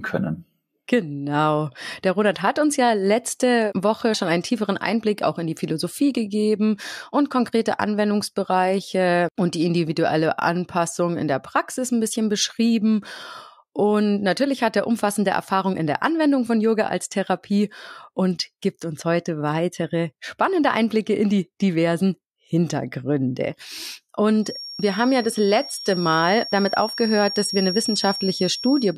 können. Genau. Der Roland hat uns ja letzte Woche schon einen tieferen Einblick auch in die Philosophie gegeben und konkrete Anwendungsbereiche und die individuelle Anpassung in der Praxis ein bisschen beschrieben. Und natürlich hat er umfassende Erfahrung in der Anwendung von Yoga als Therapie und gibt uns heute weitere spannende Einblicke in die diversen Hintergründe. Und wir haben ja das letzte Mal damit aufgehört, dass wir eine wissenschaftliche Studie